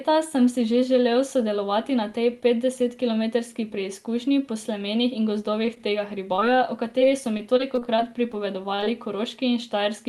Leta sem si že želel sodelovati na tej petdesetkilometrski preizkušnji po slemenih in gozdovih tega hribovja, o kateri so mi tolikokrat pripovedovali koroški in štajerski